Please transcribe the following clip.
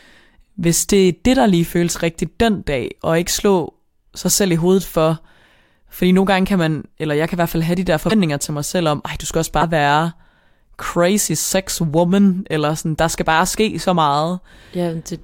hvis det er det, der lige føles rigtigt den dag, og ikke slå sig selv i hovedet for, fordi nogle gange kan man, eller jeg kan i hvert fald have de der forventninger til mig selv om, ej, du skal også bare være crazy sex woman, eller sådan, der skal bare ske så meget. Ja, det er